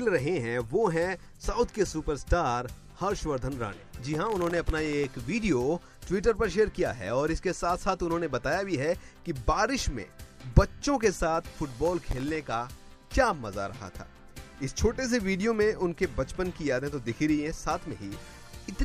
रहे हैं वो हैं साउथ के सुपरस्टार हर्षवर्धन राणे जी हाँ उन्होंने अपना ये एक वीडियो ट्विटर पर शेयर किया है और इसके साथ साथ उन्होंने बताया भी है कि बारिश में बच्चों के साथ फुटबॉल खेलने का क्या मजा रहा था इस छोटे से वीडियो में उनके बचपन की यादें तो दिख ही रही हैं साथ में ही इतने